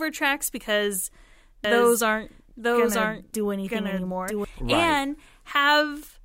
tracks because those aren't gonna do anything anymore, right. and have